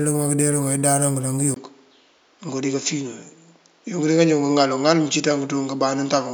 këndeelan ngël akëndáana ngël angëyok ngonko díka finú, yunk dí anganjoon ngëŋalu. Ŋal mëncínţank tum amëmbandí bëntakala